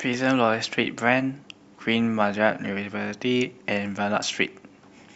Prison Logistry Branch Queen Margaret University and Bernam Street